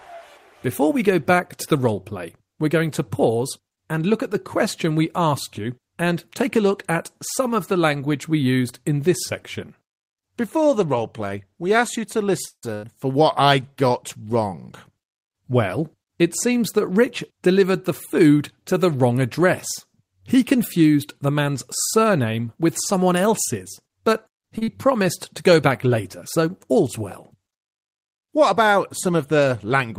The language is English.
Before we go back to the roleplay, we're going to pause and look at the question we asked you and take a look at some of the language we used in this section. Before the roleplay, we asked you to listen for what I got wrong. Well, it seems that Rich delivered the food to the wrong address. He confused the man's surname with someone else's, but he promised to go back later, so all's well. What about some of the language